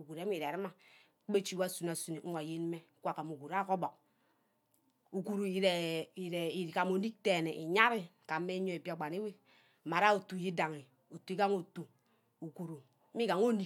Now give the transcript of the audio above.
uguru wo irena kpe ishi wor asuno asuno nwaw ayeneyi ntack agame uguru awor ke orbug uguru ire ire ugame enick deyne iyare ka ayen biskpan ewe mme qree utu i dangi utu igaha utu uguru mmi gaha ornick